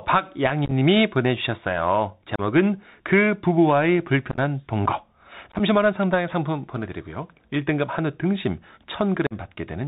박양희님이 보내주셨어요. 제목은 그 부부와의 불편한 동거. 30만원 상당의 상품 보내드리고요. 1등급 한우 등심 1000g 받게 되는